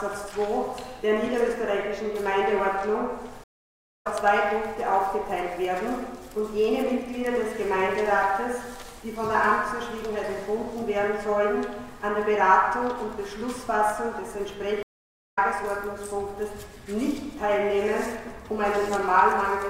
Absatz 2 der niederösterreichischen Gemeindeordnung auf zwei Punkte aufgeteilt werden und jene Mitglieder des Gemeinderates, die von der Amtsverschwiegenheit entbunden werden sollen, an der Beratung und Beschlussfassung des entsprechenden Tagesordnungspunktes nicht teilnehmen, um einen Normalmangel